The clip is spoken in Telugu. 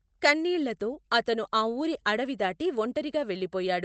కన్నీళ్లతో, అతను ఆ ఊరి అడవి దాటి ఒంటరిగా వెళ్లిపోయాడు.